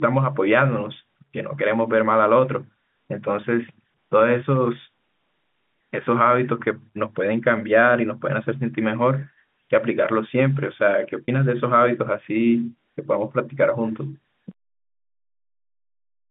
estamos apoyándonos, que no queremos ver mal al otro. Entonces, todos esos, esos hábitos que nos pueden cambiar y nos pueden hacer sentir mejor, hay que aplicarlos siempre. O sea, ¿qué opinas de esos hábitos así que podamos practicar juntos?